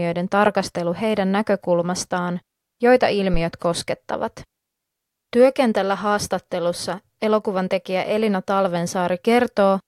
tarkastelu heidän näkökulmastaan, joita ilmiöt koskettavat. Työkentällä haastattelussa elokuvan tekijä Elina Talvensaari kertoo,